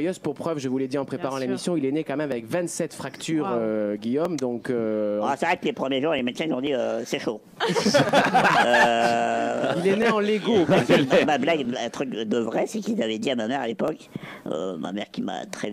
Pour preuve, je vous l'ai dit en préparant l'émission, il est né quand même avec 27 fractures. Euh, Guillaume. Donc, euh, ah, c'est vrai que les premiers jours, les médecins ont dit euh, c'est chaud. il est né en Lego. ma, blague, un truc de vrai, c'est qu'ils avaient dit à ma mère à l'époque, ma mère qui m'a très